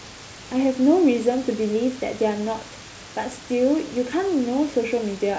I have no reason to believe that they are not but still you can't know social media